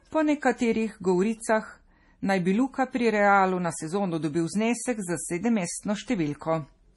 Po nekaterih govoricah naj bi Luka pri Realu na sezono dobil znesek s sedemmestno številko.